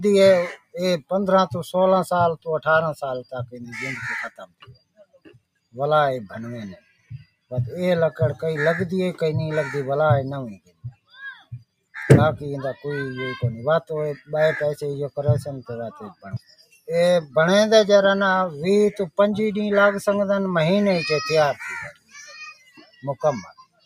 दिए ये पंद्रह तो सोलह साल तो अठारह साल तक जिंदगी खत्म थी भला ये भनवे ने बस ये लकड़ कहीं लग दिए कहीं नहीं लग दी भला ये नवी के बाकी इंदा कोई ये को नहीं बात हो तो बाय पैसे ये करे सन तो बात बन ये बने दे जरा ना वी तो पंजी डी लाग संगदन महीने से तैयार थी मुकम्मल